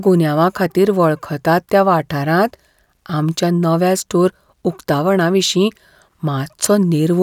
गुन्यांवाखातीर वळखतात त्या वाठारांत आमच्या नव्या स्टोर उकतावणाविशीं मातसो नेर्वोज